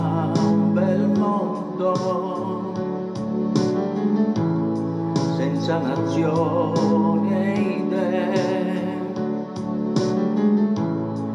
un bel mondo senza nazioni e idee,